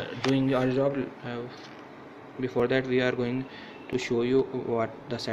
doing our job uh, before that we are going to show you what the